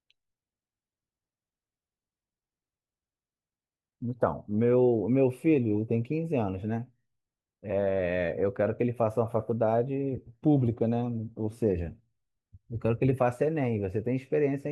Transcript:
Então, meu, meu filho tem 15 anos, né? É, eu quero que ele faça uma faculdade pública, né? Ou seja, eu quero que ele faça Enem. Você tem experiência